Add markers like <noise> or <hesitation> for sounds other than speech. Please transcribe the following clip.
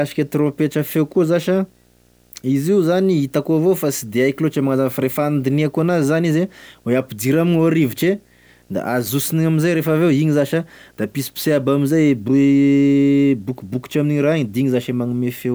Mahakasika trompetra feo koa zà sa, izy io zany hitako avao fa sy de haiko lôtry e magnazava fa re fandinihako anazy zany izy a oe ampidiry amign'ao e rivotre da azoson'igny amizay refaveo igny zà sa da pitsipitsea aby amizay e bo- <hesitation> e bokobokotry ame raha igny da igny zase e magnome feo